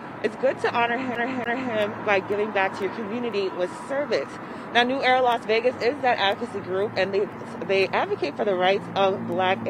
it's good to honor him by giving back to your community with service. Now, New Era Las Vegas is that advocacy group and they, they advocate for the rights of black